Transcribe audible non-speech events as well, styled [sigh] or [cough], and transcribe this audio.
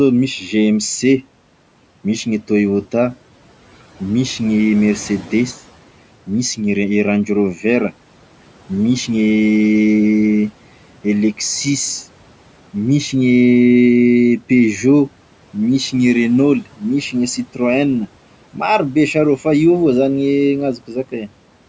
zao misy GMC, misy gny Toyota, misy gny Mercedes, misy gny e i Range rover, misy gny e [hesitation] e Lexus, misy gny e [hesitation] Peugeot, misy gny e Renault, misy gne Citroen marobe sha rô fa io avao zany e gn'azoko zakay.